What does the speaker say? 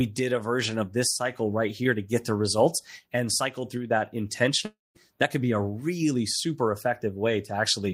did a version of this cycle right here to get the results and cycle through that intentionally. That could be a really super effective way to actually